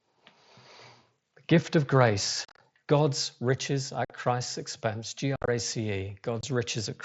The gift of grace, God's riches at Christ's expense, G R A C E, God's riches at